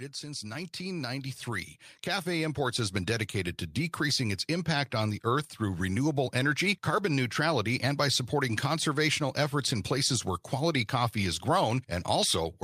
since 1993, Cafe Imports has been dedicated to decreasing its impact on the earth through renewable energy, carbon neutrality, and by supporting conservational efforts in places where quality coffee is grown and also